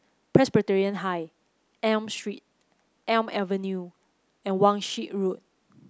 Presbyterian High Elm Street Elm Avenue and Wan Shih Road